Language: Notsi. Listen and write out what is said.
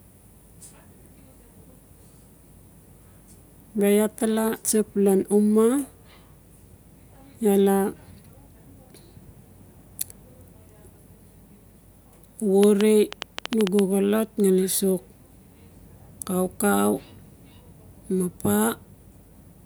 bia iaa tala tsap lan uma iaa la wore nugu xolot ngali sok kaukau ma pa.